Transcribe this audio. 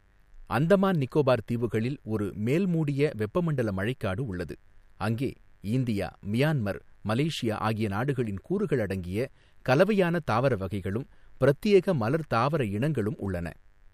அந்தமான் நிகோபார் தீவுகளில் ஒரு மேல்மூடிய வெப்பமண்டல மழைக்காடு உள்ளது, அங்கே இந்தியா, மியான்மர், மலேசியா ஆகிய நாடுகளின் கூறுகள் அடங்கிய கலவையான தாவர வகைளும், பிரத்யேக மலர்த் தாவர இனங்களும் உள்ளன.